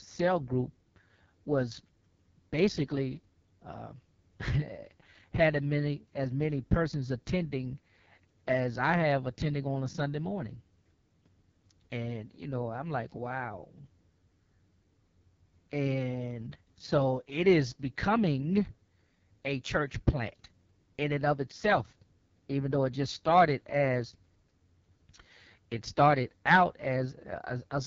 cell group was basically uh, had as many as many persons attending as I have attending on a Sunday morning. And you know, I'm like, wow. And so it is becoming a church plant in and of itself even though it just started as it started out as as, as